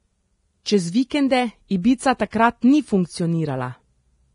Čez vikende Ibiza takrat ni funkcionirala.